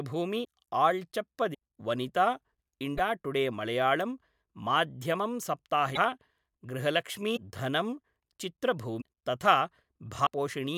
मातृभूमि, आळ्चप्पदिपु, वनिता, इण्डियाटुडेमलयाळम्, माध्यमम् साप्ताहिकः, गृहलक्ष्मी, धनम्, चित्रभूमि, तथा भाषापोषिणी